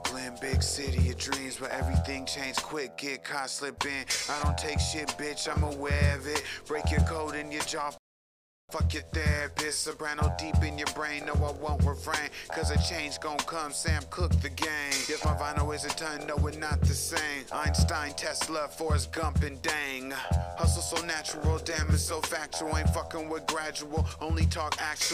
ー Brooklyn, big city of dreams, where everything changed quick, get caught slipping. I don't take shit, bitch, I'm aware of it. Break your code in your jaw, fuck your therapist. Soprano deep in your brain, no, I won't refrain. Cause a change gon' come, Sam Cooke the game. If my vinyl is a ton, no, we're not the same. Einstein, Tesla, Forrest Gump, and dang. Hustle so natural, damn, it's so factual. Ain't fucking with gradual, only talk actual.